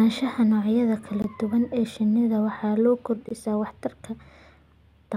Ogaanshaha noocyada kala duwan ee shinida waxay kordhisaa waxtarka